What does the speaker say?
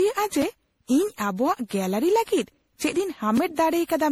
ᱡᱮ ᱤᱧ ᱟᱵᱚᱣᱟᱜ ᱜᱮᱞᱟᱨᱤ ᱞᱟᱹᱜᱤᱫ ᱪᱮᱫᱤᱧ ᱦᱟᱢᱮᱴ ᱫᱟᱲᱮ ᱟᱠᱟᱫᱟ